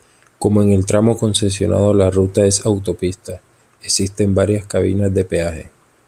Como en el tramo concesionado la ruta es autopista, existen varias cabinas de peaje.